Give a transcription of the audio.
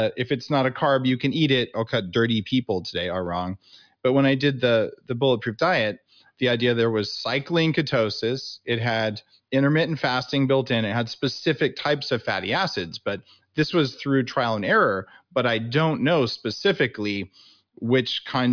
if it's not a carb, you can eat it. I'll cut dirty people today are wrong. But when I did the the bulletproof diet, the idea there was cycling ketosis. It had intermittent fasting built in. It had specific types of fatty acids, but this was through trial and error but I don't know specifically which kinds